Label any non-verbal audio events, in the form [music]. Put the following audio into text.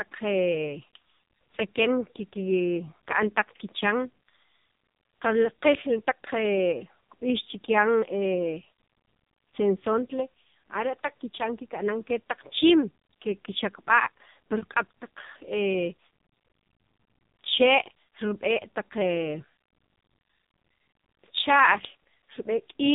taq [hesitation] tz'iken kika'n taq kichan qil taq e kib'ix chikyan [hesitation] sensontle ara' taq kichan kika'anan ketaq chiim kekxakb'a' pir q'ab' taq [hesitation] chee' rib'e' taq [hesitation] cha'l rib'e' k'iix